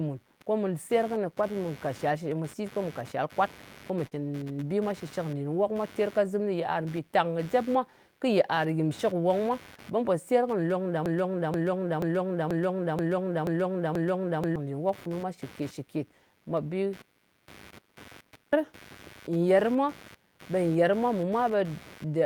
mùn, ko mu seyer kɨnɨ, kwat mu mu ka shal kwat, mì sit ko mu ka shal kwat, ko mu cɨn bi mwa shɨshɨk nɗin wok mwa. Terkazɨm funu yiàr mbìtang kɨ jep mwa, kɨ yiàr yɨn shɨkwong mwa. Ɓum pò seyer kɨ nlong ɗa nɗin wok funu mwa shɨkèt-shɨkèt. Mu bi e, nyèr mwa. Ɓe nyèr mwa mu mwa ɓe gye,